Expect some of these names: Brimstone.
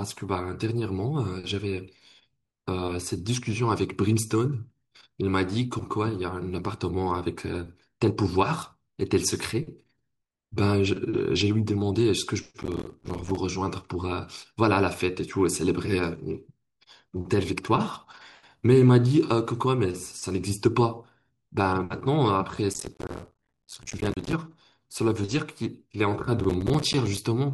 parce que bah, dernièrement, euh, j'avais euh, cette discussion avec Brimstone. Il m'a dit comme quoi il y a un appartement avec euh, tel pouvoir et tel secret. Ben, je- euh, j'ai lui demandé est-ce que je peux genre, vous rejoindre pour euh, voilà, la fête et tout, et célébrer euh, une une telle victoire. Mais il m'a dit euh, que quoi, mais ça n'existe pas. Ben maintenant, euh, après cette, euh, ce que tu viens de dire, cela veut dire qu'il il est en train de me mentir, justement.